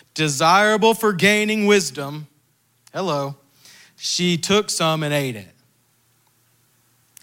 desirable for gaining wisdom, hello, she took some and ate it.